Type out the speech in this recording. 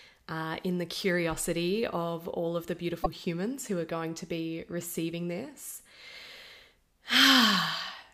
uh, in the curiosity of all of the beautiful humans who are going to be receiving this. and